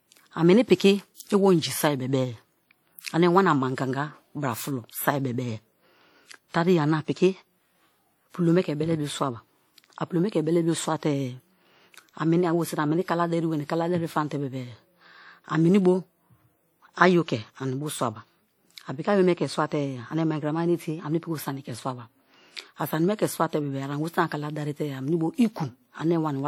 a meni piki iwo inji soi bebe-e ane wana amangaga fulo soi bebe-e tariye ane apiki pulome ke beleme bo swaba, a meni ani weriso te ani meni kala dari famate-e anaeni bo ayo ke ani bo swaba apiki ayo me ke swatere ane mai kramaye ane tiye apiki bo sani ke swaba, a saninle ke swate-e arani weriso ani kala derite ameni bo iku ane wana